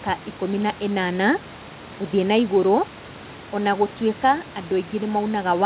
ikũmi na ĩnana gũthiĩ na igũrũ, ona gũtuĩka andũ aingĩ nĩ maunaga